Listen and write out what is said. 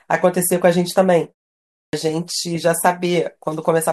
acontecia com a gente também, gente já saber quando começava,